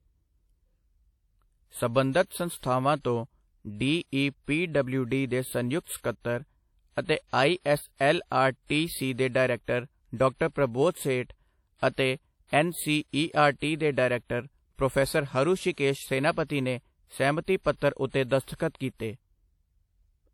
ਸੰਬੰਧਤ ਸੰਸਥਾਵਾਂ ਤੋਂ ਡੀਈਪੀਡਬਲਿਊਡੀ ਦੇ ਸੰਯੁਕਤ ਸਕੱਤਰ ਅਤੇ ਆਈਐੱਸਐੱਲਆਰਟੀਸੀ ਦੇ ਡਾਇਰੈਕਟਰ ਡਾ ਪ੍ਰਬੋਧ ਸੇਠ ਅਤੇ ਐੱਨਸੀਈਆਰਟੀ ਦੇ ਡਾਇਰੈਕਟਰ ਪ੍ਰੋਫ਼ੈਸਰ ਹਰੁਸ਼ੀਕੇਸ਼ ਸੈਨਾਪਤੀ ਨੇ ਸਹਿਮਤੀ ਪੱਤਰ ਉੱਤੇ ਦਸਤਖ਼ਤ ਕੀਤੇ।